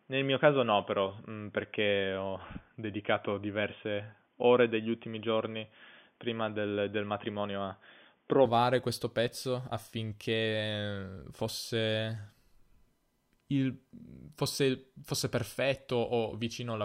nel mio caso no però, mm, perché ho dedicato diverse ore degli ultimi giorni prima del, del matrimonio a provare questo pezzo affinché fosse il, fosse, fosse, perfetto o vicino alla